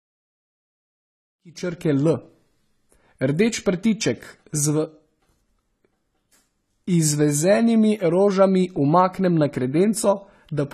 razpoko v obliki črke L, rdeč prtiček z izvezenimi rožami umaknem na kredenco, da